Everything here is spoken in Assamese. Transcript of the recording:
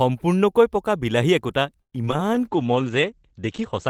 সম্পূৰ্ণকৈ পকা বিলাহী একোটা ইমান কোমল যে দেখি